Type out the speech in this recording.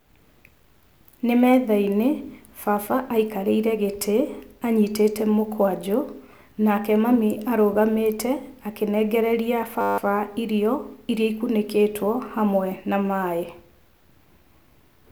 Nĩ metha-inĩ baba aikarĩire gĩtĩ anyitĩte mũkwanjũ, nake mami arũgamĩte akĩnengereria baba irio, irĩa ikunĩkĩtwo hamwe na maaĩ.